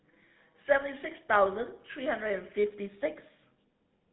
seventy six thousand three hundred and fifty six